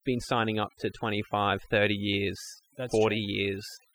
been signing up to 25, 30 years, That's 40 true. years